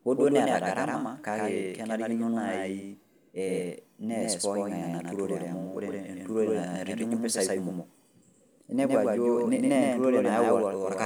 oduoo neeta garama kake kenarikino naii ee neas pooking'ai ena turore amu ore enturore naitijing'u mpesai kumok inepu ajoo neenturore naau